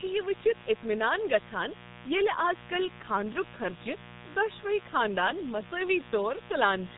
یہ وٕچھتھ اطمینان گژھان ییٚلہ از کل کھاندرک خرچہٕ دۄشوٕے خاندان مساوی طور تلان